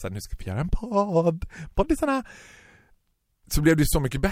såhär nu ska vi göra en podd, poddisarna. Så blev det så mycket